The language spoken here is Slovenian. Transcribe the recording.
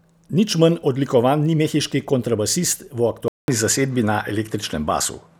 Nič manj odlikovan ni mehiški kontrabasist, v aktualni zasedbi na električnem basu.